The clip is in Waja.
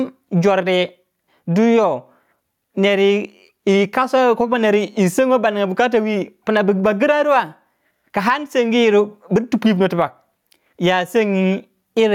jordi yoh neryi kas kobo baniga am man ba gra yirwa ka and sengu yiru koptu pwi pna tibak ya sengi